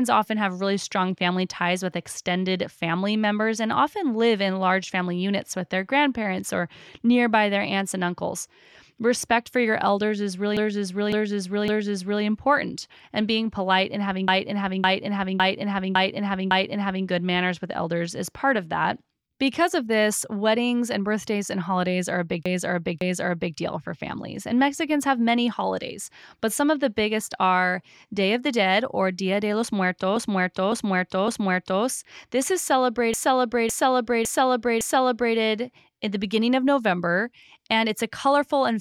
often have really strong family ties with extended family members and often live in large family units with their grandparents or nearby their aunts and uncles. Respect for your elders is really important, and being polite and having good manners with elders is part of that. Because of this, weddings and birthdays and holidays are a big deal for families. And Mexicans have many holidays, but some of the biggest are Day of the Dead or Dia de los Muertos. This is celebrated in the beginning of November, and it's a colorful and